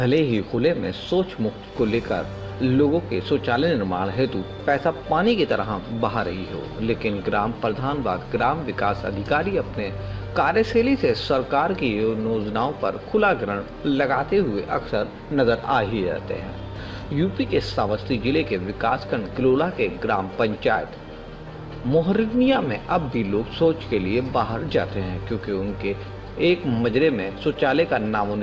भले ही खुले में सोच मुक्त को लेकर लोगों के शौचालय निर्माण हेतु पैसा पानी की तरह बहा रही हो लेकिन ग्राम प्रधान व ग्राम विकास अधिकारी अपने कार्यशैली से सरकार की योजनाओं पर खुला ग्रहण लगाते हुए अक्सर नजर आ ही जाते हैं यूपी के सावस्ती जिले के विकासखंड किलोला के ग्राम पंचायत मोहरनिया में अब भी लोग शौच के लिए बाहर जाते हैं क्योंकि उनके एक मजरे में शौचालय का नामो